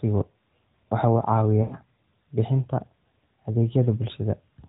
waxa uu caawiyaa bixinta adeegyada bulshada.